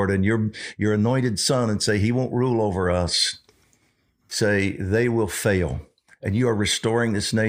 and and your your anointed son and say he won't rule over us. say they will fail and you are restoring this